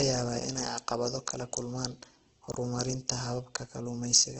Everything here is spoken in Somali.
yaabaa inay caqabado kala kulmaan horumarinta hababka kalluumeysiga.